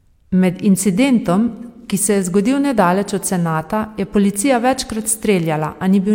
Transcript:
Med incidentom, ki se je zgodil nedaleč o senata, je policija večkrat streljala, a ni bil